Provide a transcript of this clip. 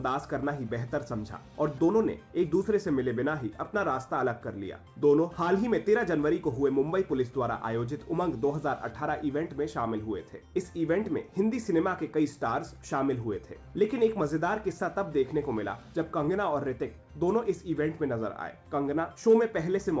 करना ही बेहतर समझा और दोनों ने एक दूसरे से मिले बिना ही अपना रास्ता अलग कर लिया दोनों हाल ही में तेरह जनवरी को हुए मुंबई पुलिस द्वारा आयोजित उमंग 2018 इवेंट में शामिल हुए थे इस इवेंट में हिंदी सिनेमा के कई स्टार्स शामिल हुए थे लेकिन एक मजेदार किस्सा तब देखने को मिला जब कंगना और ऋतिक दोनों इस इवेंट में नजर आए कंगना शो में पहले से